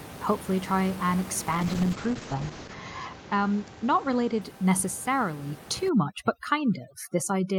hopefully try and expand and improve them um, not related necessarily too much, but kind of this idea